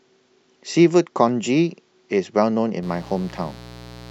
Seafood Congee IS Well known in My Hometown